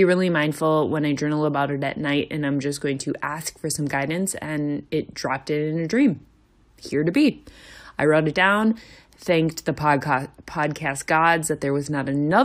really mindful when I journal about it at night and I'm just going to ask for some guidance. And it dropped it in a dream. Here to be. I wrote it down, thanked the podcast podcast gods that there was not another